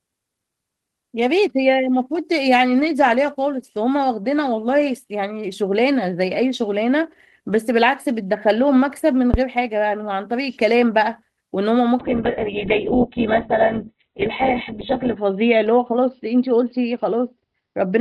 يا ريت هي المفروض يعني نقضي عليها خالص هما واخدينها والله يعني شغلانه زي اي شغلانه بس بالعكس بتدخل لهم مكسب من غير حاجه يعني عن طريق الكلام بقى وان هما ممكن بقى يضايقوكي مثلا الحاح بشكل فظيع اللي هو خلاص انت قلتي خلاص ربنا